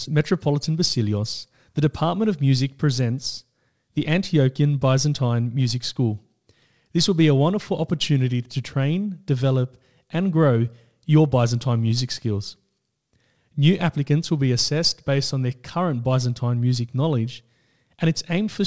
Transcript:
Metropolitan Basilios, the Department of Music presents the Antiochian Byzantine Music School. This will be a wonderful opportunity to train, develop, and grow your Byzantine music skills. New applicants will be assessed based on their current Byzantine music knowledge, and it's aimed for